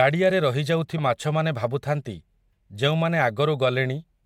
ଗାଡ଼ିଆରେ ରହିଯାଉଥିବା ମାଛମାନେ ଭାବୁଥାନ୍ତି, ଯେଉଁମାନେ ଆଗରୁ ଗଲେଣି,